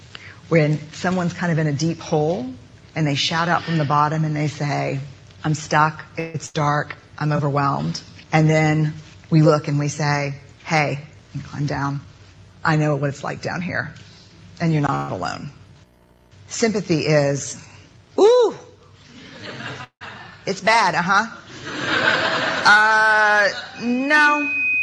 when someone's kind of in a deep hole and they shout out from the bottom and they say, I'm stuck, it's dark, I'm overwhelmed. And then we look and we say, hey, and climb down. I know what it's like down here, and you're not alone. Sympathy is, ooh, it's bad, uh-huh. Uh, no. You